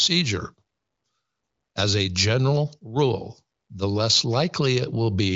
procedure. As a general rule, the less likely it will be